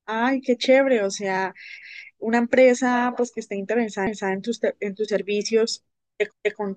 Ay, qué chévere, o sea, una empresa pues que esté interesada en tus, te- en tus servicios te